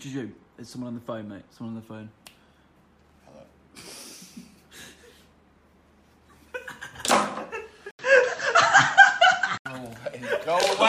Jib. There's someone on the phone, mate. Someone on the phone. Go away!